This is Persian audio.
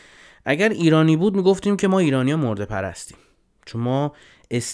اگر ایرانی بود میگفتیم که ما ایرانیا مرده پرستیم چون ما